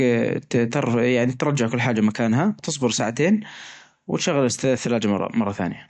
ثم أنك تغسله بماية.